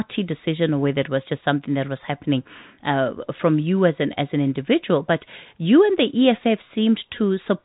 decision or whether it was just something that was happening uh, from you as an as an individual. But you and the EFF seemed to